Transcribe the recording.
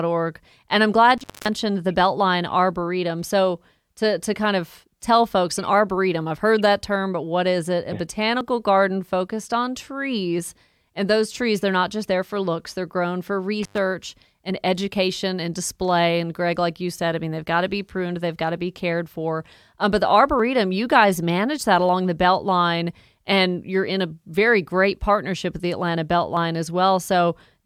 And I'm glad mentioned the Beltline Arboretum. So, to, to kind of tell folks, an arboretum, I've heard that term, but what is it? A yeah. botanical garden focused on trees. And those trees, they're not just there for looks, they're grown for research and education and display. And Greg, like you said, I mean, they've got to be pruned, they've got to be cared for. Um, but the Arboretum, you guys manage that along the Beltline, and you're in a very great partnership with the Atlanta Beltline as well. So